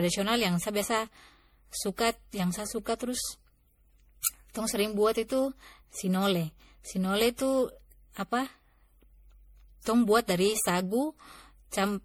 tradisional yang sa biasa suka yang suka terus tong sering buat itu sinole, sinole itu tong buat dari sagu cam